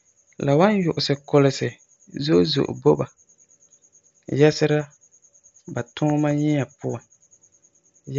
la wan yu'usɛ kulesi zo'e zo'e bo ba yɛsera ba tuuma nyia puan,